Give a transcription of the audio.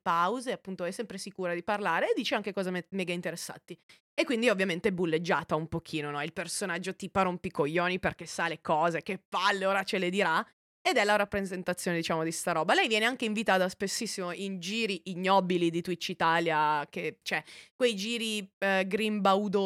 pause, appunto è sempre sicura di parlare e dice anche cose me- mega interessanti. E quindi ovviamente è bulleggiata un pochino, no? Il personaggio ti rompicoglioni perché sa le cose, che palle, ora ce le dirà. Ed è la rappresentazione, diciamo, di sta roba. Lei viene anche invitata spessissimo in giri ignobili di Twitch Italia, che, cioè, quei giri eh, grimbaudosi.